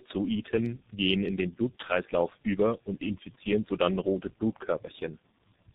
"Merozoiten" gehen in den Blutkreislauf über und infizieren sodann rote Blutkörperchen.